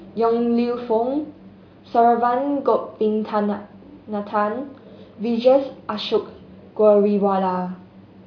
Yong Lew Foong Saravanan Vijesh Ashok Ghariwala